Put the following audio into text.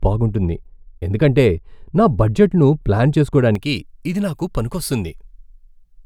బాగుంటుంది ఎందుకంటే నా బడ్జెట్ను ప్లాన్ చేస్కోడానికి ఇది నాకు పనికొస్తుంది.